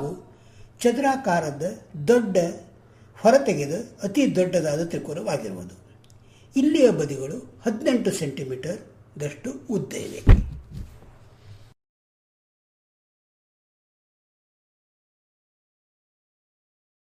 ಚದುರಾಕಾರದ ದೊಡ್ಡ ಹೊರತೆಗೆದ ಅತಿ ದೊಡ್ಡದಾದ ತ್ರಿಕೋನವಾಗಿರುವುದು ಇಲ್ಲಿಯ ಬದಿಗಳು ಹದಿನೆಂಟು ಸೆಂಟಿಮೀಟರ್ದಷ್ಟು ಉದ್ದ ಇವೆ